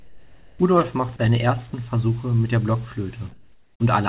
Rudolf macht seine ersten Versuche mit der Blockflöte und alle